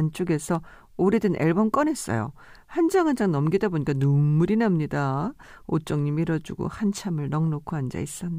안쪽에서 오래된 앨범 꺼냈어요. 한 장 한장 한장 넘기다 보니까 눈물이 납니다. 옷 정리 밀어주고 한참을 넉놓고 앉아 있었네요.